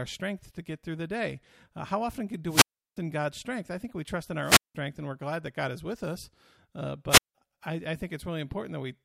our strength to get through the day? Uh, how often do in God's strength? I think we trust in strength, and we're glad that God is with us. Uh, but I, I, think it's really important that we,